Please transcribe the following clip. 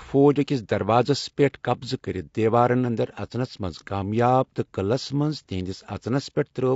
فوج أکِس دروازس پٮ۪ٹھ قبضہٕ کٔرتھ دیوارن اندر اژنَس منٛز کامیاب تہٕ قٕلس منٛز تہنٛدس اژنس پیٹھ تراوۍ